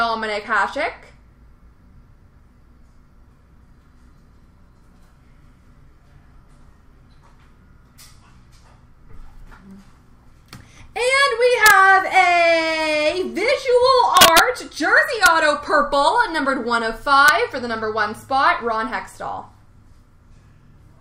Dominik Hasek. purple, numbered 105 for the number one spot, Ron Hextall.